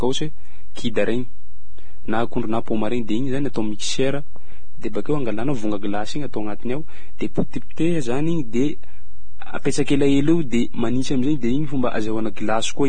ohatsy hoe kida regny, na akondro na paoma regny de igny zany atao mixeur. De bakeo angalanao vonga glasy igny atao agnatiny ao, de potipoteha zany igny, de apetraky elaela eo de manintsy am'zay iny de iny fomba azahoana koa